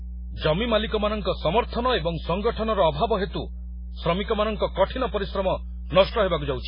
ଜମି ମାଲିକମାନଙ୍କ ସମର୍ଥନ ଏବଂ ସଙ୍ଗଠନର ଅଭାବ ହେତୁ ଶ୍ରମିକମାନଙ୍କ କଠିନ ପରିଶ୍ରମ ନଷ୍ଟ ହେବାକୁ ଯାଉଛି।